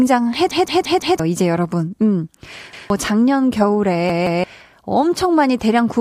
등장해도 되는 때예요, 이제 여러분. 음. 뭐 작년 겨울에 엄청 많이 대량